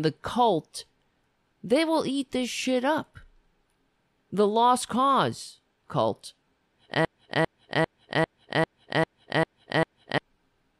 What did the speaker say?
the cult, they will eat this shit up. The lost cause cult. And